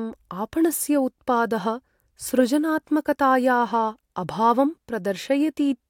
आपणस्य उत्पादः सृजनात्मकतायाः अभावं प्रदर्शयतीत्यहं